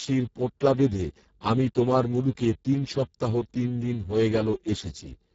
হাসির পোঁটলা বেঁধে আমি তোমার মুলুকে তিন সপ্তাহ তিন দিন হয়ে গেল এসেছি